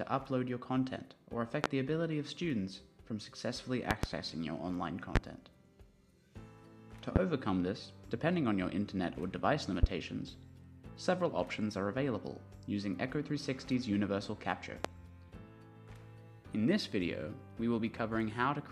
upload your content or affect the ability of students from successfully accessing your online content. To overcome this, depending on your internet or device limitations, several options are available using Echo 360's Universal Capture in this video, we will be covering how to